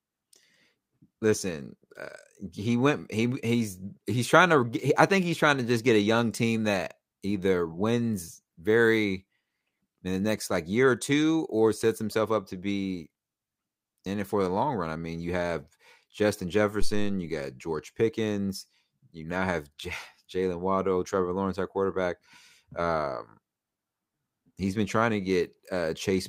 Listen, uh, he went. He he's he's trying to. I think he's trying to just get a young team that either wins very in the next like year or two, or sets himself up to be in it for the long run. I mean, you have Justin Jefferson, you got George Pickens, you now have J- Jaylen Waddle, Trevor Lawrence, our quarterback. Um, he's been trying to get uh, Chase